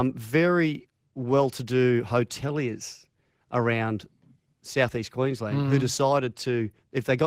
very well-to-do hoteliers around southeast Queensland mm. who decided to, if they got